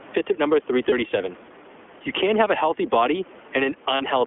Fit tip number 337. You can't have a healthy body and an unhealthy